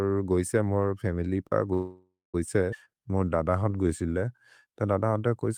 गोइसे मोर् फमिल्य् प गोइसे मोर् ददहोत् गोइसे ले त ददहोत् त कोइसे